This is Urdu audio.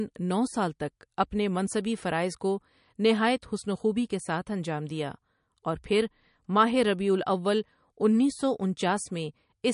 نو سال تک اپنے منصبی فرائض کو نہایت حسن وخوبی کے ساتھ انجام دیا اور پھر ماہ ربیع الاول انیس سو انچاس میں اس